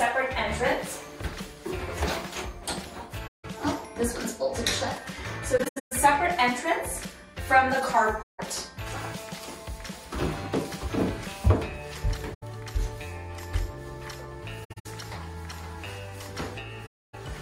separate entrance. Oh, this one's bolted shut. So this is a separate entrance from the carport.